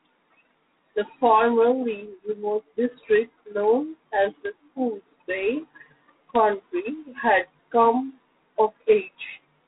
The formerly remote district known as the Coos Bay country had come of age.